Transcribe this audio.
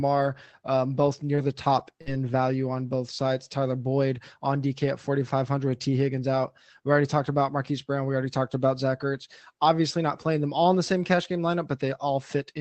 Ja'Marr um, both near the top in value on both sides. Tyler Boyd on DK at 4,500 T. Higgins out. We already talked about Marquise Brown. We already talked about Zach Ertz. Obviously, not playing them all in the same cash game lineup, but they all fit